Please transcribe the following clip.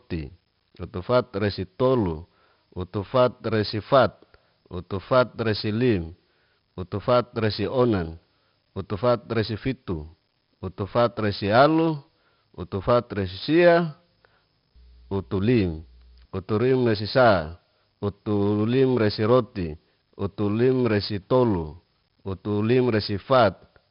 utufatresitolu,. utufatresifat, utufatresilim, utufatresionan, utufatresifitu, utufatresialu, utufatresisia, utulim, utulimresisa, utulimresiroti. utulimresitolu. utulimresifat.